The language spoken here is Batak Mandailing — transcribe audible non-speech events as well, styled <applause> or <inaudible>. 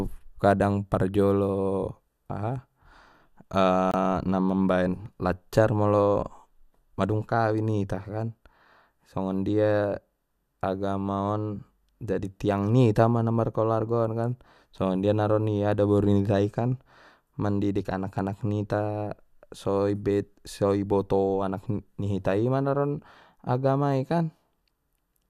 kadang parjolo aha <hesitation> na mambaen laccar molo madung kawin ita kan songonjia agamo on dadi tiang nita ma na markaluarga on kan songon dia naron ia adaboru nitai kan mandidik anak-anak nita so-so iboto anak ni hitai ma naron agama i kan